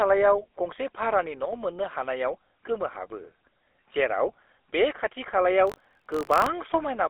गंसे भारानि न' मोन्नो हानायाव गोमोहाबो, जेराव बे खाथि-खालायाव गोबां समायना